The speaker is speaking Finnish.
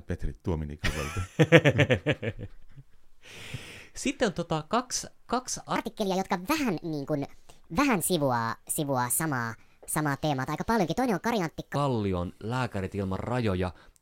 Petri Tuominikavalta. Sitten on tota kaksi, kaksi artikkelia, jotka vähän, niin kuin, vähän sivuaa, sivuaa samaa samaa teemaa, tai aika paljonkin. Toinen on Kariantti Kallion Lääkärit ilman rajoja